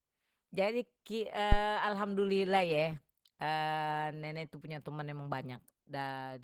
Jadi alhamdulillah ye, nenek itu punya teman emang banyak dari